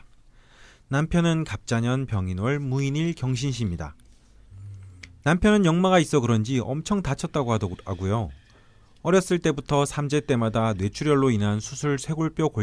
남편은 갑자년 병인월 무인일 경신시입니다. 남편은 역마가 있어 그런지 엄청 다쳤다고 하고요. 더라 어렸을 때부터 삼재 때마다 뇌출혈로 인한 수술 쇄골뼈